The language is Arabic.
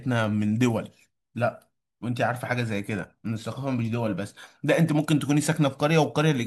من دول لا وانت عارفه حاجه زي كده ان الثقافه مش دول بس ده انت ممكن تكوني ساكنه في قريه والقريه اللي